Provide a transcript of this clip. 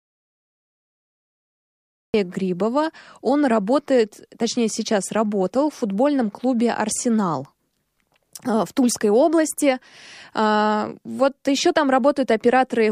Грибова. Он работает, точнее сейчас работал в футбольном клубе «Арсенал». Э, в Тульской области. А, вот еще там работают операторы